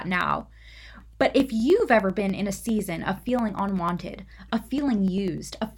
now. But if you've ever been in a season of feeling unwanted, of feeling used, of